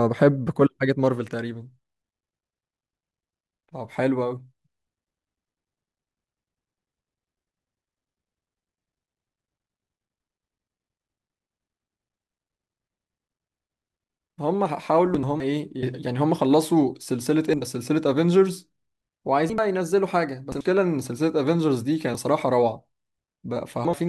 بحب كل حاجه مارفل تقريبا طب حلو قوي هم ح- حاولوا ايه يع- يعني هم خلصوا سلسله سلسله افنجرز وعايزين بقى ينزلوا حاجه بس المشكله ان سلسله افنجرز دي كانت بصراحه روعه بقى فهم عارفين